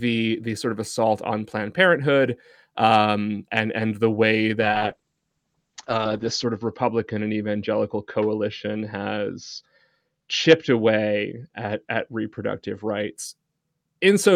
the the sort of assault on Planned Parenthood um, and and the way that uh, this sort of Republican and evangelical coalition has chipped away at at reproductive rights. In so